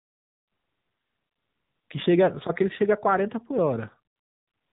Que chega, só que ele chega a 40 por hora.